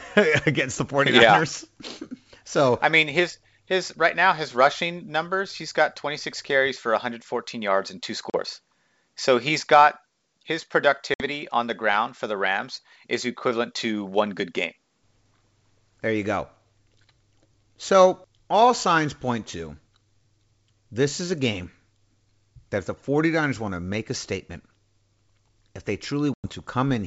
against the 49ers. Yeah. so I mean, his his right now his rushing numbers. He's got 26 carries for 114 yards and two scores. So he's got his productivity on the ground for the Rams is equivalent to one good game. There you go. So, all signs point to this is a game that if the 49ers want to make a statement, if they truly want to come in